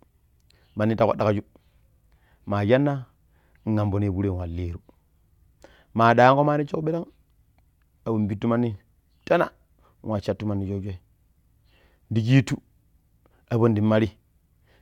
manni ta kpadakeju ma cana namboon ya foro yua liru, ma ɗankko ma nessiko bilan abon pittu mandi tana nwa sattu mandi soojei ndi kitu abo ndi mari